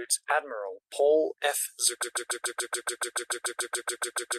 Admiral Paul F. Zukunft,